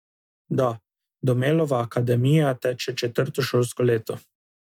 Da, Domelova akademija teče četrto šolsko leto.